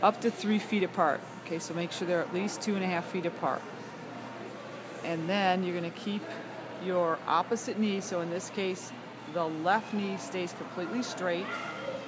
up to three feet apart. Okay, so make sure they're at least two and a half feet apart. And then you're going to keep your opposite knee. So in this case, the left knee stays completely straight.